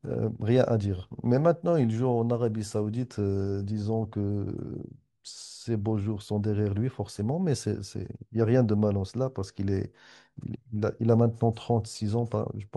Euh, rien à dire. Mais maintenant, il joue en Arabie Saoudite, euh, disons que ses beaux jours sont derrière lui, forcément, mais c'est, c'est... il n'y a rien de mal en cela parce qu'il est... il il a, il a maintenant 36 ans, par- je